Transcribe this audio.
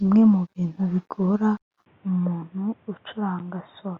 kimwe mu bintu bigora umuntu ucuranga solo